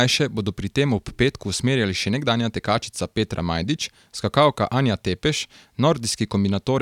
bodo pri tem ob Petku usmerjali še nekdanja tekačica Petra Majdič, skakalka Anja Tepeš, nordijski kombinatorec